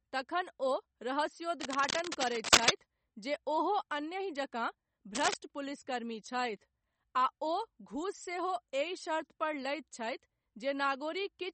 तखन ओ रहस्योद्घाटन करैत छथि, जे ओहो अन्यहि जकाँ भ्रष्ट पुलिसकर्मी छथि, आ ओ घूस सेहो, एहि शर्त्तपर लैत छथि, जे नागोरी किछु